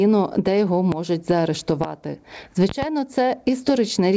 де його можуть заарештувати. Звичайно, це історичне